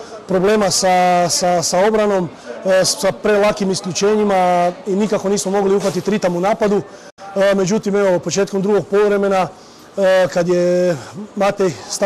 problema sa, obranom, e, sa prelakim isključenjima i nikako nismo mogli uhvatiti ritam u napadu. E, međutim, evo, početkom drugog povremena, e, kad je Matej stao